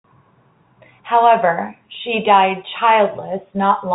However, she died childless not